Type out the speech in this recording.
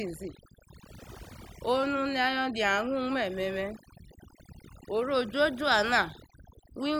Onu na yoor neyi anagung meme’ nte! oru juoju and. waa wu